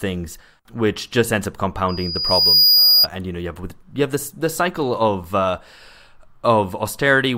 things which just ends up compounding the problem. Uh, and you know, you have with, you have this the cycle of uh, of austerity,